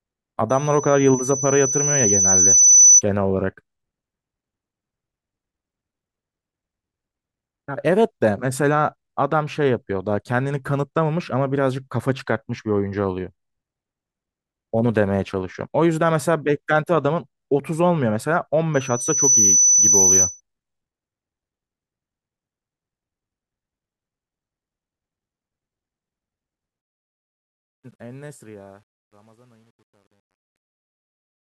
Adamlar o kadar yıldıza para yatırmıyor ya genelde genel olarak. Ya evet de mesela adam şey yapıyor daha kendini kanıtlamamış ama birazcık kafa çıkartmış bir oyuncu alıyor. Onu demeye çalışıyorum. O yüzden mesela beklenti adamın 30 olmuyor mesela 15 atsa çok iyi gibi oluyor. En-Nesyri ya. Ramazan ayını kurtardı En-Nesyri.